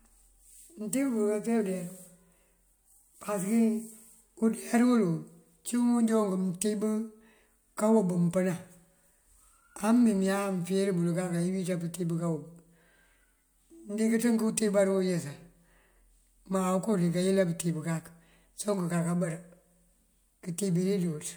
Mëntíb bul kate udeyaru. Pasëkin udeyar bul buŋ cúun undoonk mëntíb kawub mëmpënan ambí yá mënfíir bul kake ayëwiţa pëtíb kawub. Mëndiŋ ţënk utíbar wuŋ yësa má uko dika yëla bëtíb kak soŋ këka bër këtíb dí dúuţ.